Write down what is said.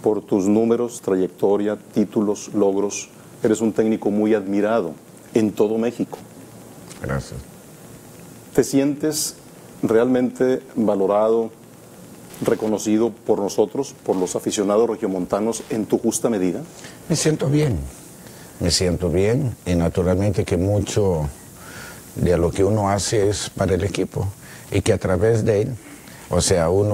por tus números, trayectoria, títulos, logros, Eres un técnico muy admirado en todo México. Gracias. ¿Te sientes realmente valorado, reconocido por nosotros, por los aficionados regiomontanos, en tu justa medida? Me siento bien, me siento bien y naturalmente que mucho de lo que uno hace es para el equipo y que a través de él, o sea, uno